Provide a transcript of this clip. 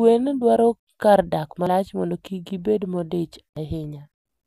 gwen dwaro kar dak malach mondo kik gibed modich ahinya.